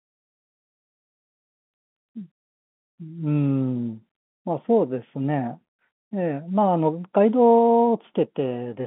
うん。まあそうですね。ええ、まああの、ガイドをつけてで